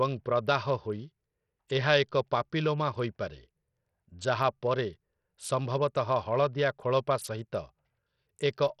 ଏବଂ ପ୍ରଦାହ ହୋଇ, ଏହା ଏକ ପାପିଲୋମା ହୋଇପାରେ, ଯାହା ପରେ ସମ୍ଭବତଃ ହଳଦିଆ ଖୋଳପା ସହିତ ଏକ